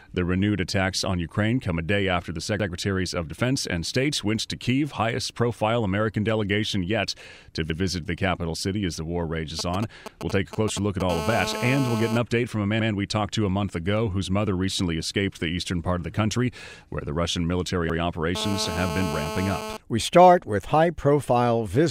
The renewed attacks on Ukraine come a day after the secretaries of defense and state went to Kiev, highest profile American delegation yet to visit the capital city as the war rages on. We'll take a closer look at all of that, and we'll get an update from a man we talked to a month month ago, whose mother recently escaped the eastern part of the country, where the Russian military operations have been ramping up. We start with high profile